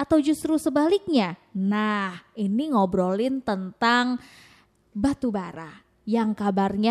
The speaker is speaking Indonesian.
atau justru sebaliknya? Nah, ini ngobrolin tentang batu bara yang kabarnya